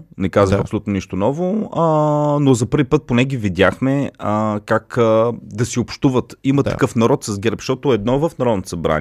Не казах да. абсолютно нищо ново, а, но за първи път поне ги видяхме а, как а, да си общуват. Има да. такъв народ с ГЕРБ, защото едно в Народното събрание,